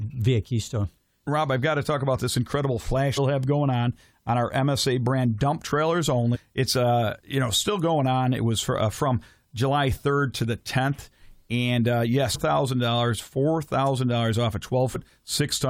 via Keystone. and Rob, I've got to talk about this incredible flash still have going on on our MSA brand dump trailers only. It's uh, you know, still going on. It was for, uh, from July 3rd to the 10th and uh, yes, thousand dollars, four thousand dollars off a twelve foot, six ton